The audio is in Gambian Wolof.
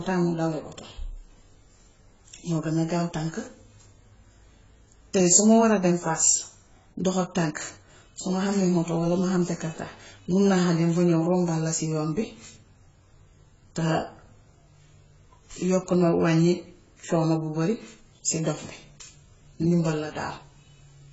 taamu daawal oto, moo gën a gaaw tànk, te suma war a dem faas dox ak tànk, su ma hamee moto walla ma ham jakartaa mun nahaa dem ba ñów rombaat la si yoon bi, ta yokk na wàññi coono bu bëri si dox bi. Ndimbal daal.